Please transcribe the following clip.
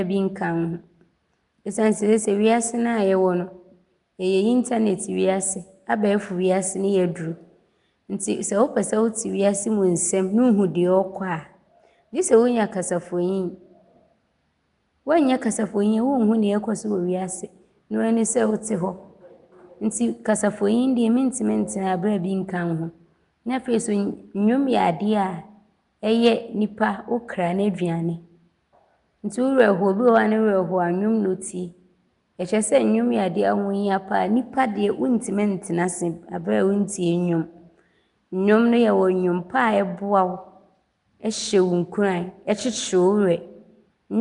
a bi nka nho esiane sɛ seesei wiase no a yɛwɔ no ɔyɛ intanɛte wiase, abɛɛfo wiase ne yɛaduru no nti sɛ wopɛ sɛ wote wiase mu nsɛm ne wohu deɛ ɔrekɔ a, gye sɛ wonya kasafonin. Woannya kasafonin a, wonhu deɛ ɔrekɔ so wɔ wiase. No a di sɛ wote hɔ nti kasafonin deɛ mentim ntena abrɛ a bi nka nho. Ne afei so nnwom yɛ adeɛ a ɔyɛ nnipa, wo kraa no aduane nti wo werɛ ho, bi wɔ hɔ a ne werɛ ho a, nnwom ne ɔtie. Ԑkyerɛ sɛ nnwom yɛ adeɛ a hoo hia pa ara. Nnipa deɛ wontim ntena ase abrɛ a wontie nnwom. Nnwom no yɛwɔ nnwom pa a, ɔboa wo, ɔhyɛ wo nkuran, ɔkyekyere wo werɛ.